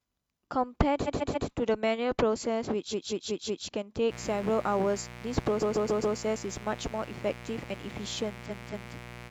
compared to the manual process which can take several hours this process is much more effective and efficient